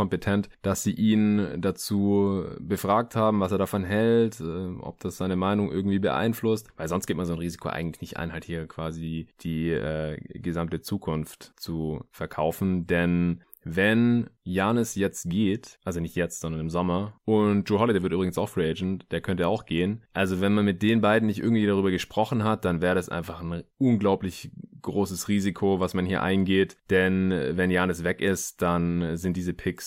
kompetent, dass sie ihn dazu befragt haben, was er davon hält, äh, ob das seine Meinung irgendwie beeinflusst. Weil sonst geht man so ein Risiko eigentlich nicht ein, halt hier quasi die äh, gesamte Zukunft zu verkaufen. Denn wenn Janis jetzt geht, also nicht jetzt, sondern im Sommer. Und Joe Holiday wird übrigens auch Free Agent, der könnte auch gehen. Also wenn man mit den beiden nicht irgendwie darüber gesprochen hat, dann wäre das einfach ein unglaublich großes Risiko, was man hier eingeht. Denn äh, wenn Janis weg ist, dann sind diese Picks